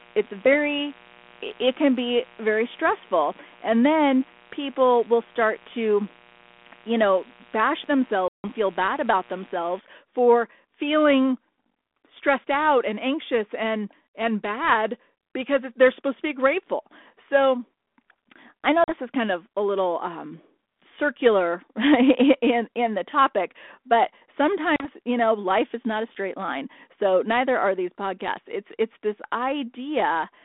it's very it can be very stressful. And then people will start to, you know, bash themselves and feel bad about themselves for feeling stressed out and anxious and and bad because they're supposed to be grateful. So I know this is kind of a little um, circular in in the topic, but sometimes you know life is not a straight line. So neither are these podcasts. It's it's this idea